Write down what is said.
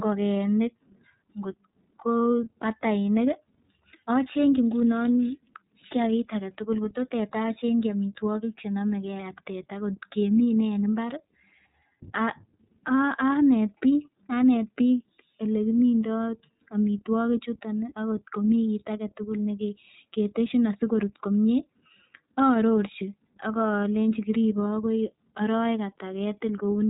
ngokenik ngotko batainik ih achengyi ngunon kiagik alak tugul kotko teta achengyi amitwogik chenomegee ak teta kot kemine en mbar ih anet biik anet biik elekimindoo amitwogik chuton ih ak kot komii kit aketugul neketesyin asikorut komie aarorchi akolenji kiribe akoi arowek ata ketil kou